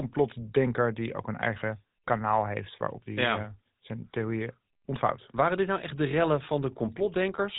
complotdenker... die ook een eigen kanaal heeft waarop hij zijn theorieën ontvouwt. Waren dit nou echt de rellen van de complotdenkers?